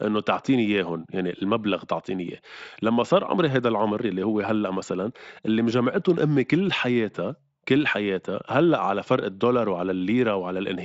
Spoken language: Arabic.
انه تعطيني اياهم يعني المبلغ تعطيني اياه لما صار عمري هذا العمر اللي هو هلا مثلا اللي مجمعتهم امي كل حياتها كل حياتها هلا على فرق الدولار وعلى الليره وعلى الانهيار